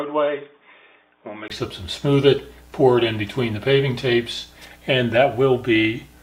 roadway. We'll mix up some Smooth-It, pour it in between the paving tapes, and that will be